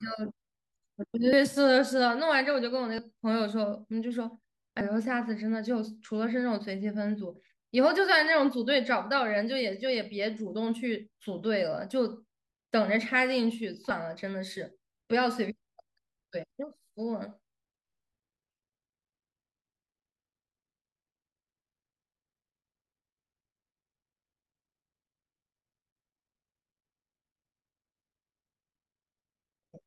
我觉得对，是的，是的。弄完之后，我就跟我那朋友说，我们就说，哎呦，以后下次真的就除了是那种随机分组，以后就算那种组队找不到人，就也就也别主动去组队了，就等着插进去算了。真的是不要随便对，就服了。